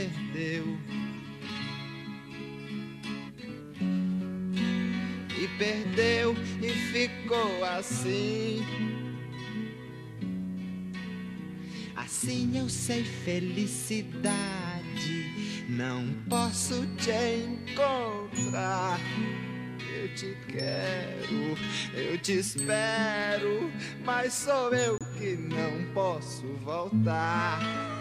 perdeu. E perdeu e ficou assim. Assim eu sei felicidade, não posso te encontrar te quero, eu te espero, mas sou eu que não posso voltar.